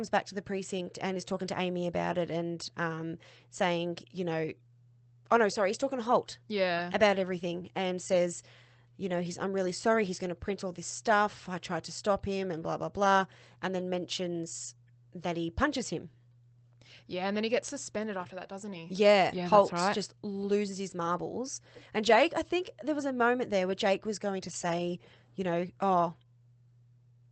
back to the precinct and is talking to Amy about it and um, saying, you know, oh no, sorry, he's talking to Holt. Yeah. About everything and says, you know, he's I'm really sorry. He's going to print all this stuff. I tried to stop him and blah blah blah, and then mentions that he punches him. Yeah, and then he gets suspended after that, doesn't he? Yeah, yeah Holt right. just loses his marbles. And Jake, I think there was a moment there where Jake was going to say, you know, oh,